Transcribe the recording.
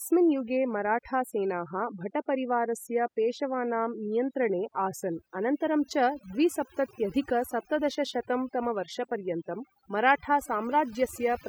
अस्मिन् युगे मराठासेनाः भटपरिवारस्य पेशवानां नियन्त्रणे आसन् अनन्तरं च द्विसप्तत्यधिक सप्तदशशतं तमवर्षपर्यन्तं मराठासाम्राज्यस्य